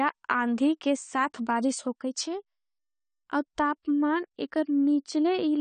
आंधी के साथ बारिस हो गईचे अव तापमान एकर। नीचले